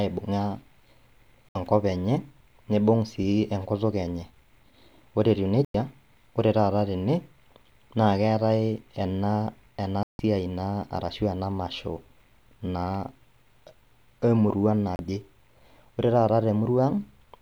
aibung'aa enkop enye neibung' sii enkutuk enye. Ore etiu neija ore taata tene naakeetai ena enasiai naa arashu ena masho naa emurua naje. Ore taata temuruang'